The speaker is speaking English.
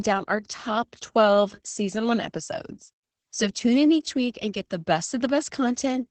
down our top 12 season one episodes. So tune in each week and get the best of the best content